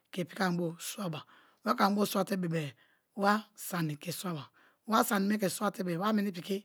ke piki ani bo swaba, wa ke anibo swate-bebe-e wa sani ke swaba, wa sani me ke swate-e be-e wa weni piki